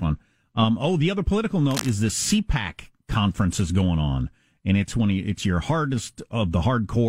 fun. Um, oh, the other political note is this CPAC conference is going on, and it's when he, it's your hardest of the hardcore